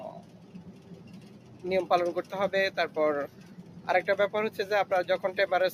নিয়ম পালন করতে হবে তারপর আরেকটা ব্যাপার হচ্ছে যে আপনার যখন টেম্পারেচার